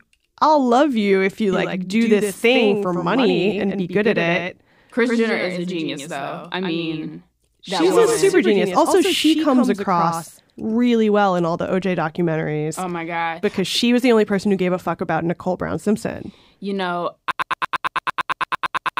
I'll love you if you like do this thing for money and be good at it. Kris Jenner is a genius, though. I mean, she's woman. a super genius. Also, she comes across really well in all the OJ documentaries. Oh my god! Because she was the only person who gave a fuck about Nicole Brown Simpson. You know,